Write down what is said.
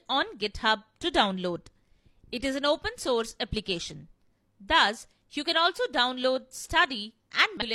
on GitHub to download. It is an open source application. Thus, you can also download, study, and manipulate